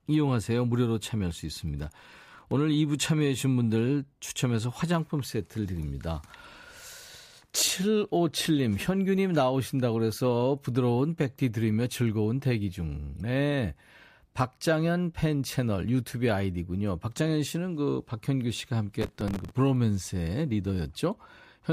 이용하세요. 무료로 참여할 수 있습니다. 오늘 2부 참여해주신 분들 추첨해서 화장품 세트를 드립니다. 757님, 현규님 나오신다고 그래서 부드러운 백디 들으며 즐거운 대기 중. 네. 박장현 팬 채널 유튜브 아이디군요. 박장현 씨는 그 박현규 씨가 함께했던 그 브로맨스의 리더였죠.